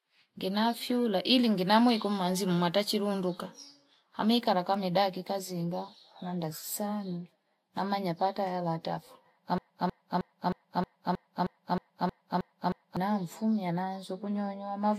Gina fula. Ili nginamuiku manzi mumata chirunduka. Hamikara kamidagi kazi inga. Nandasami. Namanya pata alatafu. Kamanzi na mfumia nanzo kunyonyo wa